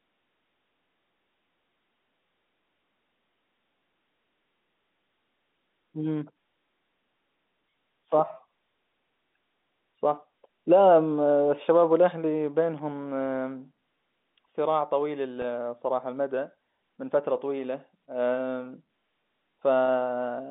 مم. صح صح لا م- الشباب والأهلي بينهم آم، صراع طويل ال- صراحة المدى من فترة طويلة آم، ف